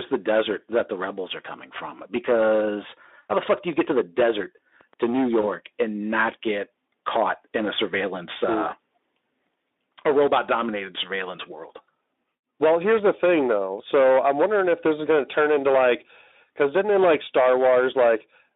is the desert that the rebels are coming from? Because how the fuck do you get to the desert to New York and not get caught in a surveillance, mm. uh, a robot dominated surveillance world? Well, here's the thing though. So I'm wondering if this is going to turn into like, because didn't in like Star Wars, like